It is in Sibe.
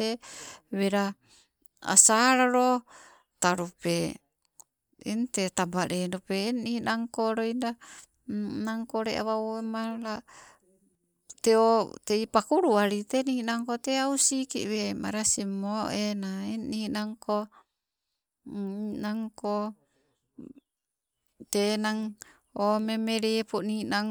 tee, wela asalalotalupe. Eng tee taba ledupe, eng ninangko loida nnangko ule awa owema la, tee o, tei pakuluwali te ninangko te ausiki weai marasin moena, eng ninangko ninangko, tee enang oli memee lepo ninangko